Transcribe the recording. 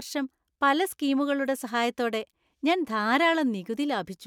വർഷം പല സ്കീമുകളുടെ സഹായത്തോടെ ഞാൻ ധാരാളം നികുതി ലാഭിച്ചു.